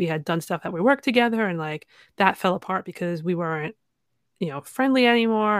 we had done stuff that we worked together and like that fell apart because we weren't you know friendly anymore